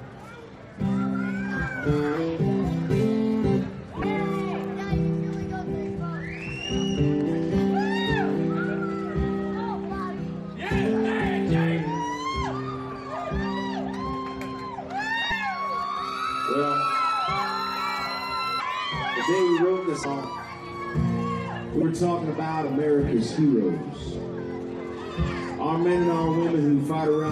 Well, the day we wrote this song, we were talking about America's heroes. Our men and our women who fight around